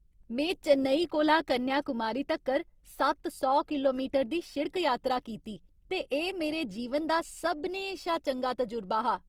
में चेन्नई कोला कन्याकुमारी तक्कर सत्त सौ किलोमीटर दी शिड़क यात्रा कीती ते एह् मेरे जीवन दा सभनें शा चंगा तजुर्बे हा।